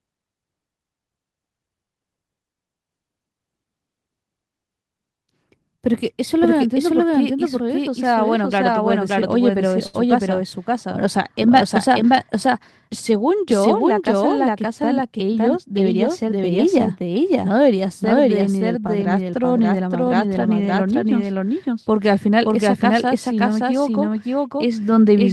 Pero que eso es lo que no entiendo, ¿por qué hizo eso? O sea, bueno, claro, tú puedes decir, oye, pero es su casa. Bueno, o sea, en va- o sea, según yo, la casa en la que están ellos debería ser de ella. No debería ser de ni del padrastro, ni de la madrastra, ni de los niños. Porque al final esa casa, si no me equivoco, es donde